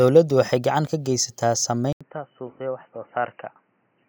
Dawladdu waxay gacan ka geysataa samaynta suuqyo wax-soo-saarka.